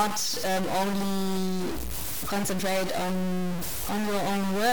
not um, only concentrate on on your own work